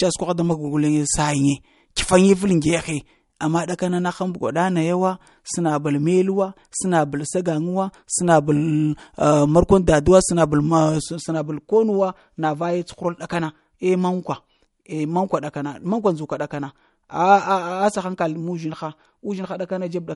saha da mahga na sayiŋ kyifa niful ŋgeghe. Amma k ɗakana na həmaba gwaɗa naya wa sna bol mele wa, snal bol sagaŋ wa sna bol a murkwan dada wa sna bol a snabol ko nu wa anna vaye cuhural ɗakana eh mankwa, eh mankwa mankwa ndzuka ɗakana, a-ah asa hankal muzhinha, uzhinha dzeb k